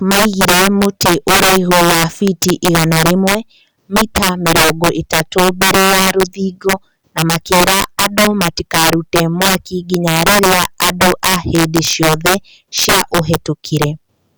maaigire mũtĩ ũraihu wa fiti igana rĩmwe[ mita mirongo itatũ ]mbere ya rũthingo na makĩra andũ matikarute mwaki nginya rĩrĩa andũ a hĩndĩ ciothe cia ciaũhĩtũkire.